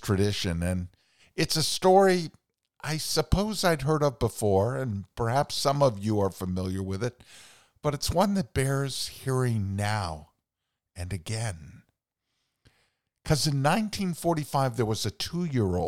tradition, and it's a story I suppose I'd heard of before, and perhaps some of you are familiar with it, but it's one that bears hearing now and again. Because in 1945, there was a two year